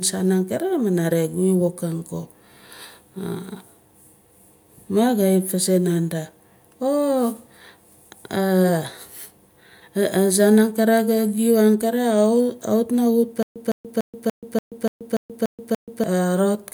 saan angkare ma nare gu wokang ko. Ma ga vasae nanda oh a- asaan angkere ga giu angkare kawit na wut a rot